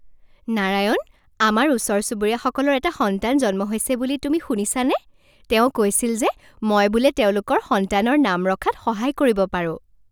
নাৰায়ণ, আমাৰ ওচৰ চুবুৰীয়াসকলৰ এটা সন্তান জন্ম হৈছে বুলি তুমি শুনিছানে? তেওঁ কৈছিল যে মই বোলে তেওঁলোকৰ সন্তানৰ নাম ৰখাত সহায় কৰিব পাৰোঁ।